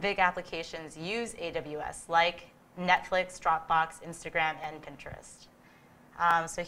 big applications use AWS like Netflix, Dropbox, Instagram, and Pinterest. Um, so